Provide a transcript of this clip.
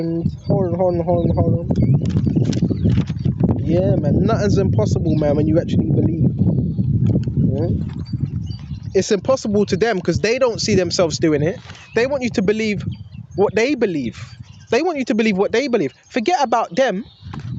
hold on, hold on, hold on, hold on. Yeah, man, nothing's impossible, man, when you actually believe. It's impossible to them because they don't see themselves doing it. They want you to believe what they believe. They want you to believe what they believe. Forget about them.